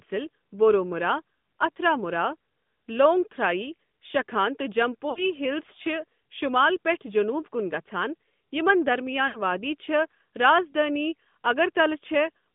سِلسِلہٕ، بورومُرا، اَتھرامُرا، لونٛگتَھرای، شَخان تہٕ جمپوی ہِلز چھِ شُمال پیٚٹھٕ جٔنوٗب کُن گَژھان، یَمن درمِیان وادِی چھےٚ، رازدٲنہِ اَگرتلہ چھےٚ